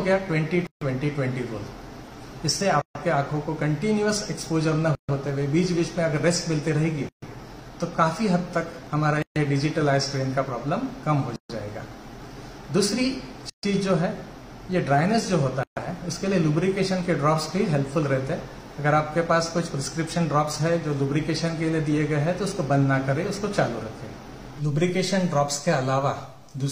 गया 20 20 20 रूल इससे आपके आंखों को कंटिन्यूस एक्सपोजर न होते हुए बीच बीच में अगर रेस्ट मिलती रहेगी तो काफ़ी हद तक हमारा ये डिजिटल आई का प्रॉब्लम कम हो जाएगा दूसरी चीज़ जो है ये ड्राइनेस जो होता है उसके लिए लुब्रिकेशन के ड्रॉप्स भी हेल्पफुल रहते हैं अगर आपके पास कुछ प्रिस्क्रिप्शन ड्रॉप्स है जो लुब्रिकेशन के लिए दिए गए हैं तो उसको बंद ना करें उसको चालू रखें लुब्रिकेशन ड्रॉप्स के अलावा